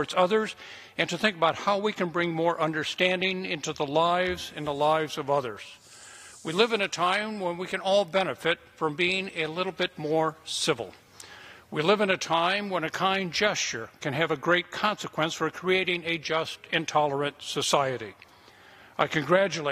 others and to think about how we can bring more understanding into the lives and the lives of others. We live in a time when we can all benefit from being a little bit more civil. We live in a time when a kind gesture can have a great consequence for creating a just and tolerant society. I congratulate